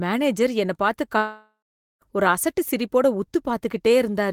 Manager என்னப் பாத்து ஒரு அசட்டு சிரிப்போட உத்து பாத்துக்கிட்டே இருந்தாரு.